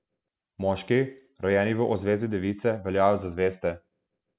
Moški, rojeni v ozvezdju device, veljajo za zveste.